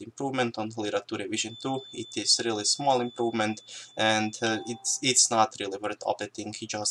improvement on 2 Vision 2 it is really small improvement and uh, it's, it's not really worth updating just